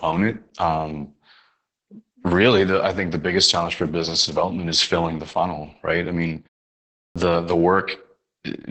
component. Um, Really, the, I think the biggest challenge for business development is filling the funnel, right? I mean, the the work, it,